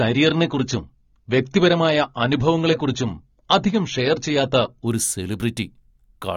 കരിയറിനെക്കുറിച്ചും വ്യക്തിപരമായ അനുഭവങ്ങളെക്കുറിച്ചും അധികം ഷെയർ ചെയ്യാത്ത ഒരു സെലിബ്രിറ്റി!